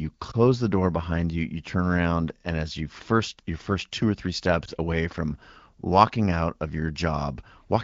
You close the door behind you. You turn around and as you first your first two or three steps away from walking out of your job, walking